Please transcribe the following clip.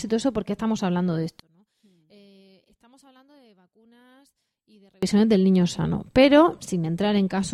y todo eso, ¿por qué estamos hablando de esto, no? Mm. Eh, estamos hablando de vacunas y de revisiones del niño sano, pero sin entrar en